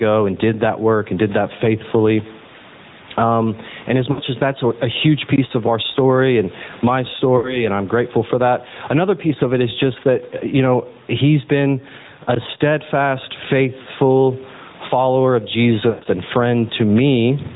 ago and did that work and did that faithfully. Um, and as much as that's a, a, huge piece of our story and my story, and I'm grateful for that, another piece of it is just that, you know, he's been a steadfast, faithful follower of Jesus and friend to me